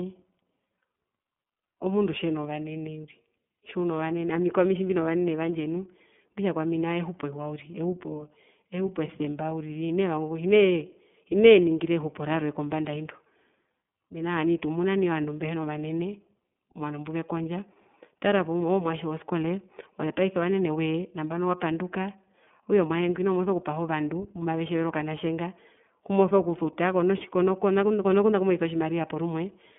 omundu tjeno vanene uriri ami kwami tjimbino vanene vandje nu okutja kwami nao ehupo ewa uriri ehupo ehupo esemba uriri hinee hinee ningire ehupo rarwe kombanda yaindo mena kutja nai tumuna nai ovandu mbehina vanene omwano mbuvekondja tara kutja nai ove mwatje woskole wazepaisa ovanene woye nambano wapanduka okatja okanatje nga mosokupaha ovandu okutjevera okanatje nga mbumosokusuta kotji konakona kumoisa otjimariva porumwe